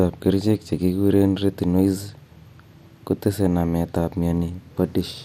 ap kerichek che kiguren retinoids Kotese namet ap mioni po DISH.